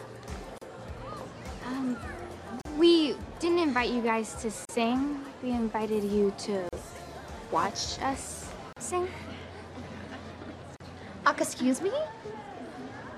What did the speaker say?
Um, we didn't invite you guys to sing. We invited you to watch us sing. Uh, excuse me?